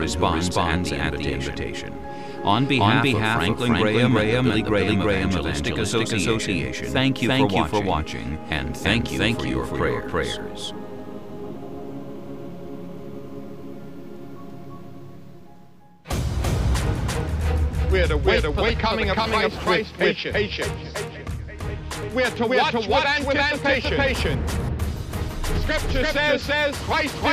who responds at the invitation. On behalf of Franklin Graham and the Billy Graham Evangelistic Association, thank you for watching and thank you for your prayers. We're to wait for the coming of Christ with patience. patience, patience, patience. We're to watch with anticipation. Scripture says Christ